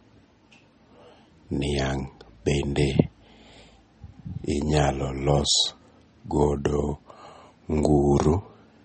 niang' bende inyalo los godo nguru